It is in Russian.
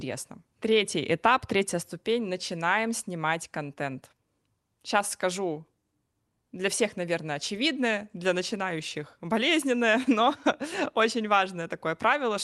интересно. Третий этап, третья ступень. Начинаем снимать контент. Сейчас скажу для всех, наверное, очевидное, для начинающих болезненное, но очень важное такое правило,